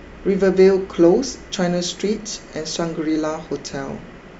Rivervale close China Streets and Shangri La Hotel